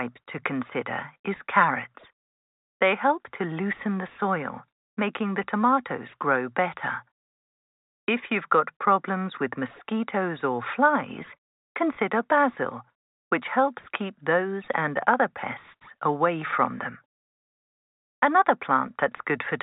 type to consider is carrots. They help to loosen the soil making the tomatoes grow better. If you've got problems with mosquitoes or flies, consider basil, which helps keep those and other pests away from them. Another plant that's good for